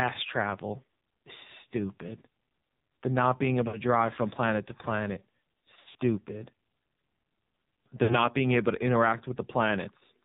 travel is stupid. The not being able drive from planet to planet, stupid. The not being able to interact with the planets,